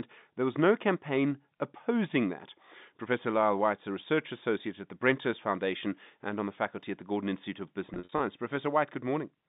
There was no campaign opposing that. Professor Lyall White's a research associate at the Brenthurst Foundation and on the faculty at the Gordon Institute of Business Science. Professor White, good morning.